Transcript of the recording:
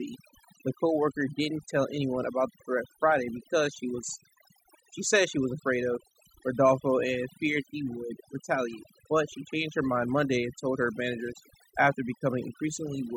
TV, the co-worker didn't tell anyone about the threat Friday because she was she said she was afraid of Rodolfo and feared he would retaliate. But she changed her mind Monday and told her managers after becoming increasingly